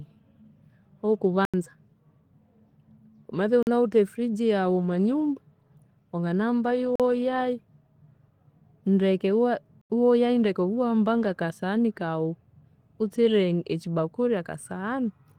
Owokubanza, wamabya ighunawithe efiriji yaghu omwanyumba, wanginahambayu iwoyayu ndeke, iwo- iwoyayu ndeke obo iwahamba ngakasahani kaghu, butsira ekyibakuli akasahani,